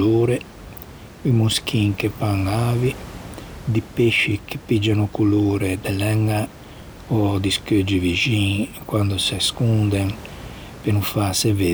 colore i moschin che pan avi, di pesci che piggian o colore de l'æña ò di scheuggi vixin quando se scunden pe no fâse